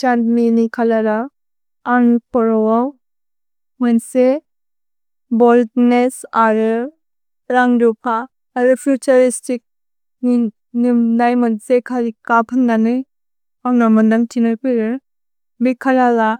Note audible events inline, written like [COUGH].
चान मेनी कलरा, आन परवाव। मुझेन से बॉल्डनेस आरे रङ्डूपा आरे फ्यूचरिस्टिक निम्दाई [HESITATION] मंजेखारी काप हुन्दाने पांगण मंदं चिनपिर, विखलाला